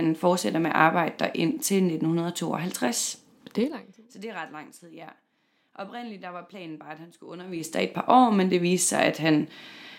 han fortsætter med at arbejde der til 1952. Det er lang tid. Så det er ret lang tid, ja. Oprindeligt der var planen bare, at han skulle undervise der et par år, men det viste sig, at han